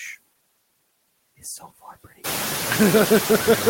which is so far pretty good. I really